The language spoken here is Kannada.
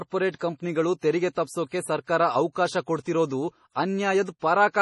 ಕಾರ್ಪೊರೇಟ್ ಕಂಪ್ನಿಗಳು ತೆರಿಗೆ ತಪ್ಸೋಕೆ ಸರ್ಕಾರ ಅವ್ಕಾಶ ಕೊಡ್ತಿರೋದು ಅನ್ಯಾಯದ್ ಪರಾಕಾಷ್ಠೆ.